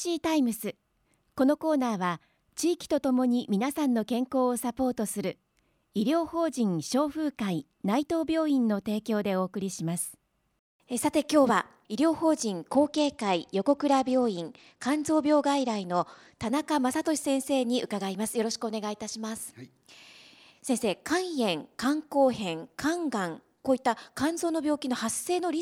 シータイムス。このコーナーは、地域とともに皆さんの健康をサポートする、医療法人消風会内藤病院の提供でお送りします。えさて今日は、医療法人後継会横倉病院肝臓病外来の田中正俊先生に伺います。よろしくお願いいたします。はい、先生、肝炎、肝硬変、肝がん、こういった肝臓の病気の発生のリ